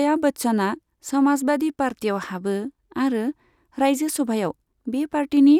जया बच्चनआ समाजबादी पार्टीयाव हाबो आरो रायजो सभायाव बे पार्टीनि